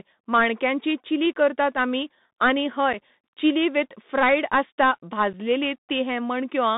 माणक्यांची चिली करतात आमी आनी हय चिली वीथ फ्रायड आसता भाजलेली ती हें माणक्यो आं